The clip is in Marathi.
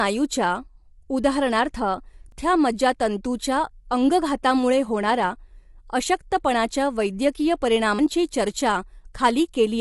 स्नायूच्या उदाहरणार्थ, चौथ्या मज्जातंतूच्या अंगघातामुळे होणारा अशक्तपणाच्या वैद्यकीय परिणामांची चर्चा खाली केली